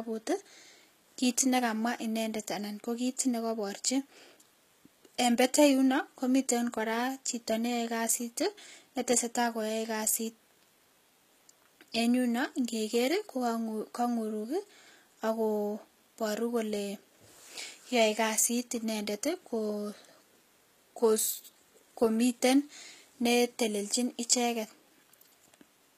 kitabut kit nikamwa inendet anan ko kit nikabarchi en betei yuno ko miten kora Chito neyame kasit netesetai koyae kasit en yuno ngeger kokangurukso akobaru Kole yaw kasit inendet komiten netelenjin icheken